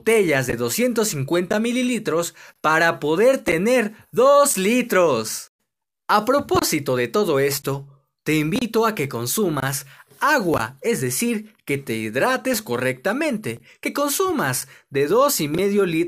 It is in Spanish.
botellas de 250 mililitros para poder tener 2 litros. A propósito de todo esto, te invito a que consumas agua, es decir, que te hidrates correctamente, que consumas de 2,5